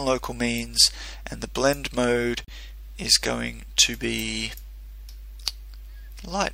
non-local means and the blend mode is going to be